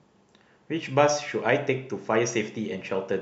which bus should I take to Fire Safety And Shelter